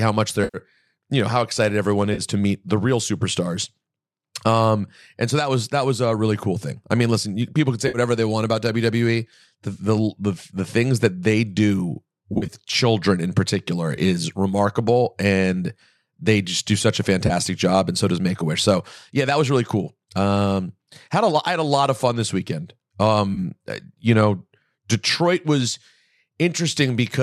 how much they're you know how excited everyone is to meet the real superstars. Um, and so that was that was a really cool thing. I mean, listen, you, people can say whatever they want about WWE. The, the the the things that they do with children in particular is remarkable and they just do such a fantastic job and so does make-a-wish so yeah that was really cool um had a lot i had a lot of fun this weekend um uh, you know detroit was interesting